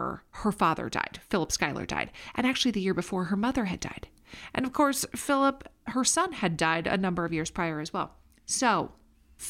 her father died. Philip Schuyler died. And actually, the year before, her mother had died. And of course, Philip, her son, had died a number of years prior as well. So,